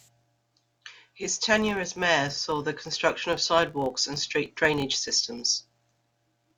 His tenure as mayor saw the construction of sidewalks and street drainage systems.